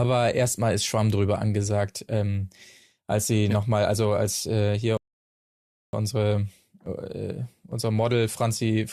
aber erstmal ist Schwamm drüber angesagt, ähm, als sie ja. nochmal, also als äh, hier unsere, äh, unser Model Franzi